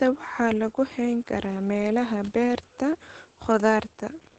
waxaa lagu hayn karaa meelaha beerta khudaarta.